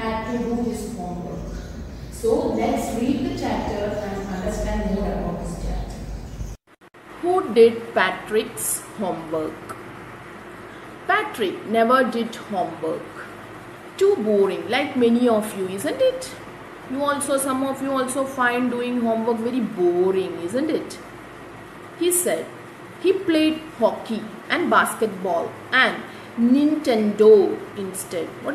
chapter and understand more about this chapter. Who did Patrick's homework? Patrick never did homework. Too boring, like many of you, isn't it? You also, some of you also find doing homework very boring, isn't it? He said he played hockey and basketball and Nintendo instead. What